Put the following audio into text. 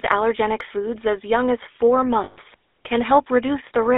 allergenic foods as young as four months can help reduce the risk